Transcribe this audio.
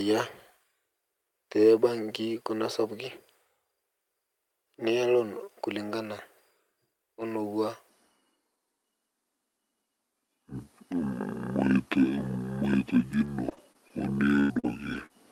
ayaia tebanki kuna sapuki niya loon kulingana oneuwa mm maita maitaji inono oniya duake